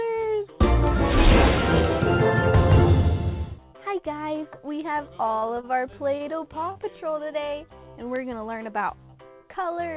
cutters. Guys, we have all of our Play-Doh Paw Patrol today, and we're gonna learn about colors